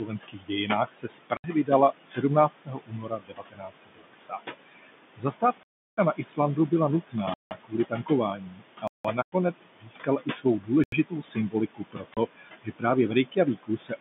československých dějinách se z Prahy vydala 17. února 1990. Zastávka na Islandu byla nutná kvůli tankování, ale nakonec získala i svou důležitou symboliku proto, že právě v Reykjavíku se o několik let